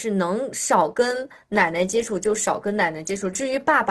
是能少跟奶奶接触就少跟奶奶接触。至于爸爸，